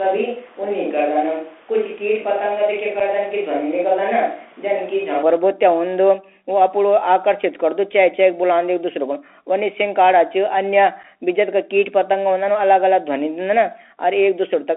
भी उनी करदन कुछ कीट पंतंग त ध्वनि निकलदन जनखी झंगरूबुत्य हूंद अपडू तरफ बुलांदू चैहके ये तरह से ऊ अलग अलग ध्वनि दींदन